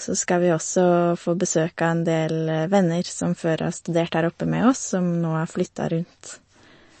så skal vi også få besøk av en del venner som før har studert her oppe med oss, som nå har flytta rundt